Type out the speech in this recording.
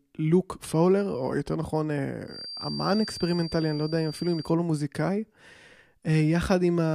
לוק פאולר, או יותר נכון אה, אמן אקספרימנטלי, אני לא יודע אפילו אם לקרוא לו מוזיקאי, יחד עם